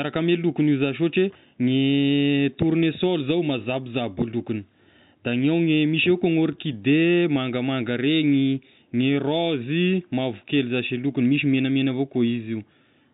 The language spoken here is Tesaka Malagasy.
miaraka ame lokony io zashy, ohatry hoe ny tornesôly zao mazabozabo e lokony, da ny eo ny misy eo gn'orchidée mangamanga regny, gne raôzy mavoleky zashy lokony misy megnamegna avao koa izy io.